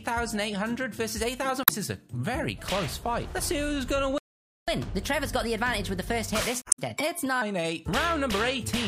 8,000 8,800 versus 8,500. this is a very close fight. Let's see who's gonna win. The Trevor's got the advantage with the first hit this dead. It's 9-8. Round number 18.